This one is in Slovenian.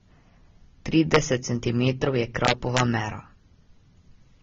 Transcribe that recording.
Trideset centimetrov je krapova mera.